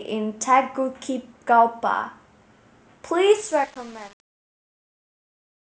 in Tegucigalpa please recommend me some places for